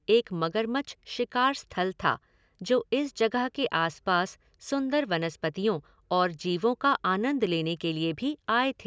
एक मगरमच्छ शिकार स्थल था, जो इस जगह के आसपास सुंदर वनस्पतियों और जीवों का आनंद लेने के लिए भी आए